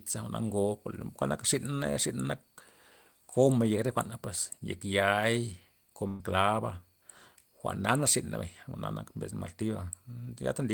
bintza jwa'na ngo ngo kuanak xiney nak komen re yek re jwa'na pues yek ya'i komen klaba' jwa'na nak rziney bay jwa'na nak mbesmen martiba' zyn yata nly'